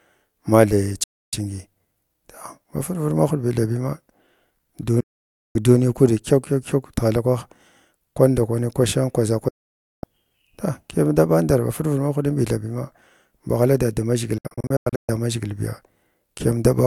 mathai chinga chingi toh ba firvif mahwɗi binthaɓima duniya duniya kuud kyəkwa ba kyəkwa tahala kwah kwanda kwani kushan kwaʒa kwaʒig ta kiyamda mɓag ndandar ba firriɗ maharɗah ba bithab ma ba ghals dadamaʒhihila ma mai ghala damaʒhgila kiyam da bawa